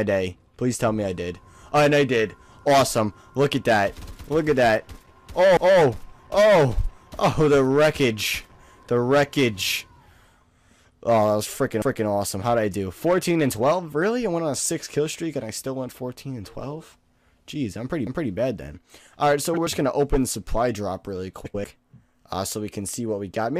day. Please tell me I did. Oh, and I did. Awesome. Look at that. Look at that. Oh, oh, oh, the wreckage. The wreckage. Oh, that was freaking awesome. How'd I do? 14 and 12? Really? I went on a 6 kill streak and I still went 14 and 12? Jeez, I'm pretty bad then. Alright, so we're just going to open the supply drop really quick uh, so we can see what we got.